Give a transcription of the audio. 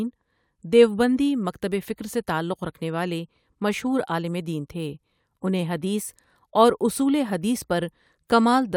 دیوبندی مکتب فکرسےتعلق رکھنےوالےمشہورعالم دین تھے انہیں حدیث اوراصول حدیث پرکمال